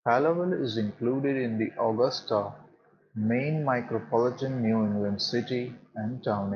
Hallowell is included in the Augusta, Maine micropolitan New England City and Town